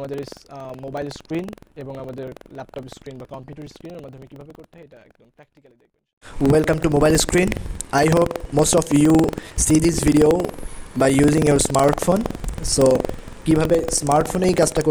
আমাদের mobile screen এবং আমাদের ল্যাপটপ স্ক্রিন বা কম্পিউটার স্ক্রিনের মাধ্যমে কীভাবে করতে হয় এটা একদম প্র্যাকটিক্যালি দেখবেন welcome to mobile screen I hope most of you see this video by using your smartphone so কীভাবে স্মার্টফোনেই কাজটা